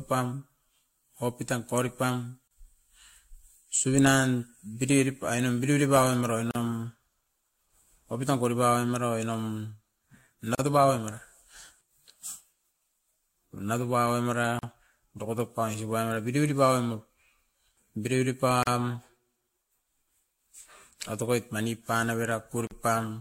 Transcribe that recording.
toupam opitan puaripan subin nan bidiorip ainon biriori pakoron airon opitan koripan amara oinom natupa oi mara. Natupa oi mara dokotop pa aisipa noa bidiodi mawamit, bidiodip pam atokoit mani pan avera poripam